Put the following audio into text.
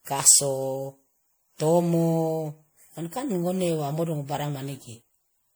kaso tomo man kan ngone wa modongo barang manege